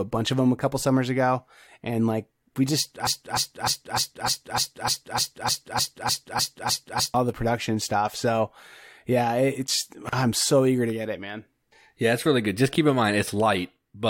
a bunch of them a couple summers ago and like we just i all the production stuff so yeah it's i'm so eager to get it man yeah it's really good just keep in mind it's light